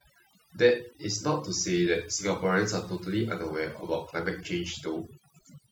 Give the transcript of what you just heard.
that is not to say that Singaporeans are totally unaware about climate change though